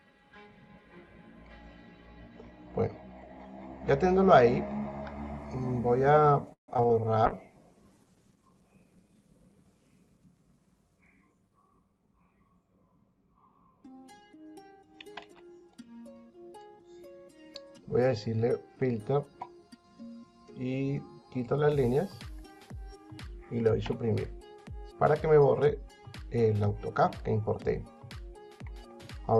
Ya teniéndolo ahí, voy a, borrar voy a decirle filter y quito las líneas y le doy suprimir para que me borre el AutoCAD que importé ahora